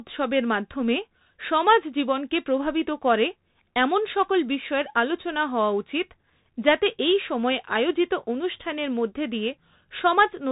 উৎসবের মাধ্যমে সমাজজীবনকে প্রভাবিত করে এমন সকল বিষয়ের আলোচনা হওয়া উচিত যাতে এই সময়ে আয়োজিত অনুষ্ঠানের মধ্যে দিয়ে সমাজ